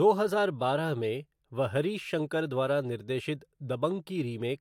हजार बारह में, वह हरीश शंकर द्वारा निर्देशित दबंग की रीमेक